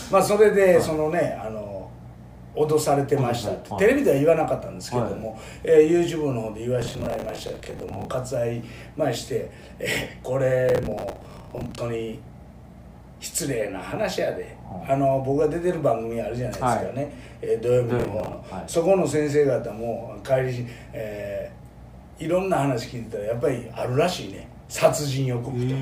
うまあそれで、はい、そのねあの脅されてましたって、はい、テレビでは言わなかったんですけども、はいえー、YouTube の方で言わせてもらいましたけども割愛まあ、して、えー、これもう本当に失礼な話やで、あの僕が出てる番組あるじゃないですかね、はい、えー、土曜日の方の、はい、そこの先生方も帰り、えー、いろんな話聞いてたらやっぱりあるらしいね殺人予告とか、